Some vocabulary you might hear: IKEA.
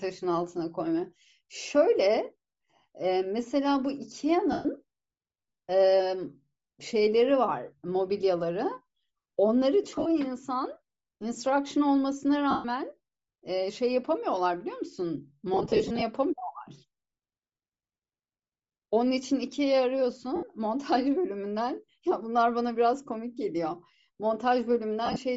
taşın altına koyma. Şöyle e, mesela bu IKEA'nın e, şeyleri var, mobilyaları. Onları çoğu insan instruction olmasına rağmen e, şey yapamıyorlar biliyor musun? Montajını yapamıyorlar. Onun için ikiye arıyorsun montaj bölümünden. Ya bunlar bana biraz komik geliyor. Montaj bölümünden şey